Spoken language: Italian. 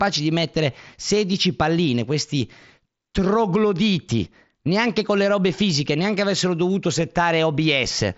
capaci di mettere 16 palline, questi trogloditi. Neanche con le robe fisiche, neanche avessero dovuto settare OBS.